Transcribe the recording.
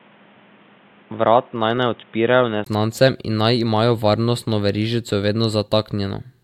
Vrat naj ne odpirajo neznancem in naj imajo varnostno verižico vedno zataknjeno.